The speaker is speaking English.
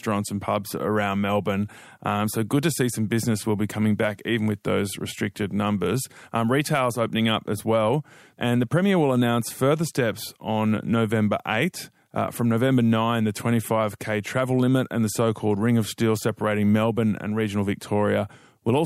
restaurants and pubs around Melbourne. Um, so good to see some business will be coming back, even with those restricted numbers. Um, retail's opening up as well. And the Premier will announce further steps on November 8th. Uh, from November 9, the 25k travel limit and the so called Ring of Steel separating Melbourne and regional Victoria will